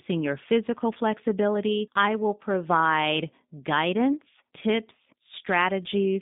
your physical flexibility, I will provide guidance, tips, strategies,